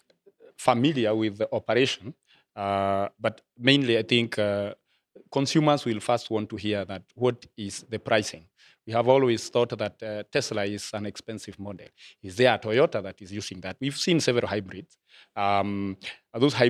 familiar with the operation. Uh, but mainly, I think uh, consumers will first want to hear that what is the pricing. We have always thought that uh, Tesla is an expensive model. Is there a Toyota that is using that? We've seen several hybrids. Um, those